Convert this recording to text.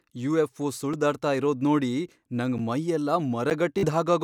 UFO. ಸುಳ್ದಾಡ್ತಾ ಇರೋದ್ನೋಡಿ ನಂಗ್ ಮೈಯೆಲ್ಲ ಮರಗಟ್ಟಿದ್